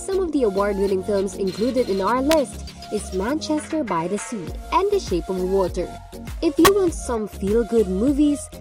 Some of the award-winning films included in our list is Manchester by the Sea and The Shape of Water. If you want some feel-good movies,